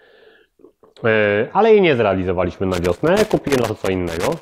Y, ale jej nie zrealizowaliśmy na wiosnę. Kupiłem za to co innego.